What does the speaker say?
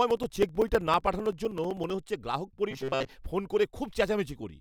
সময়মতো চেকবইটা না পাঠানোর জন্য মনে হচ্ছে গ্রাহক পরিষেবায় ফোন করে খুব চেঁচামেচি করি।